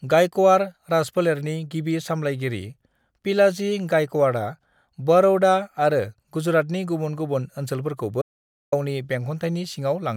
गायक'वाड़ राजफोलेरनि गिबि सामलायगिरि पिलाजी गायक'वाड़आ बड़ौदा आरो गुजरातनि गुबुन गुबुन ओनसलोफोरखौबो गावनि बेंखनथायनि सिङाव